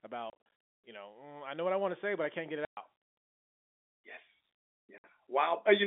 about, you know, mm, I know what I want to say, but I can't get it out. Yes. Yeah. Wow. You